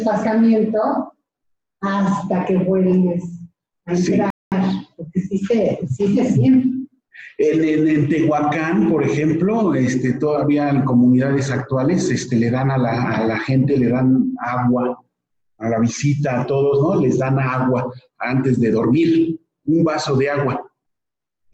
despasamiento hasta que vuelves a entrar, porque sí se, sí se siente. En, Tehuacán, por ejemplo, este, todavía en comunidades actuales este, le dan a la, gente, le dan agua a la visita, a todos, ¿no? Les dan agua antes de dormir, un vaso de agua,